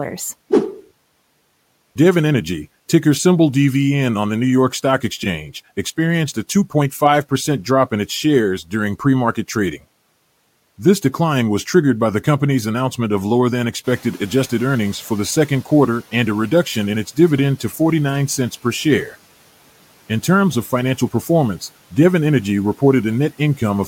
Devon Energy, ticker symbol DVN on the New York Stock Exchange, experienced a 2.5% drop in its shares during pre market trading. This decline was triggered by the company's announcement of lower than expected adjusted earnings for the second quarter and a reduction in its dividend to 49 cents per share. In terms of financial performance, Devon Energy reported a net income of